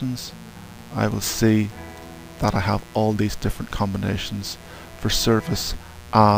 I will see that I have all these different combinations for service